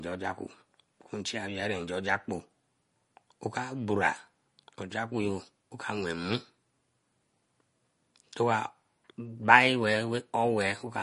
nja jakpu, okun nchia weeri nja ojakpo, oka bura ojakpu yo oka wen mmu, towa or weeh, oka